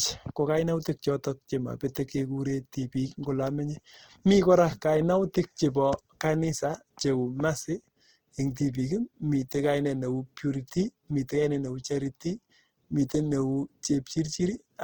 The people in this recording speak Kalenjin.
ko kainautik chotok chemabetei kekurei tibiik eng' ole amenye mi kora kainautik chebo kanisa cheu mercy eng' tibiik mitei kainet neu purity mitei kainet neu charity mitei neu chepchirchir